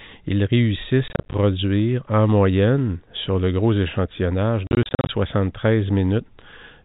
ils réussissent à produire en moyenne, sur le gros échantillonnage, 273 minutes